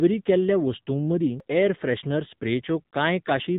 केल्ल्या वस्तूंमदीं air freshener स्प्रेच्यो कांय काशी